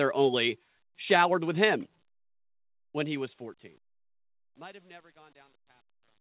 only showered with him when he was 14. Might have never gone down the path of drugs